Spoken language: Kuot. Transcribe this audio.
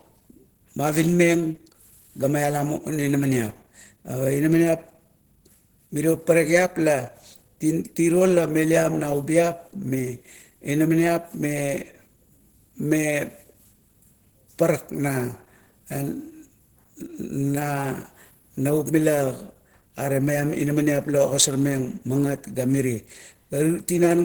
mavirimeng, ga maialam uri inamaniap. Eva inamaniap mirio paparakgip la, la tiro la meliam na ubiap. Me inamaniap me, me parak na, na naup ila are maiam inamaniap la ogosarmeng magat ga mirie. Tinan